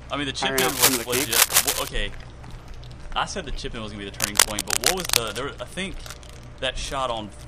I mean, the chip in was legit. Well, okay, I said the chip in was gonna be the turning point, but what was the? There, I think that shot on